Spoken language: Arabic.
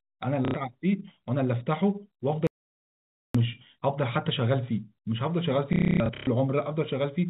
انا اللي اتعب فيه وانا اللي افتحه وافضل مش هفضل حتى شغال فيه مش هفضل شغال فيه آه، طول العمر لا افضل شغال فيه